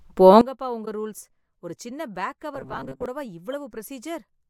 போங்கப்பா, உங்க ரூல்ஸ். ஒரு சின்ன பேக் கவர் வாங்க கூட வா, இவ்வளவு ப்ரொசீஜர்.